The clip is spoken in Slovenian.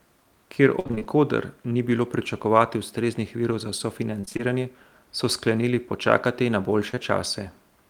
Ker od nikoder ni bilo pričakovati ustreznih virov za sofinanciranje, so sklenili počakati na boljše čase.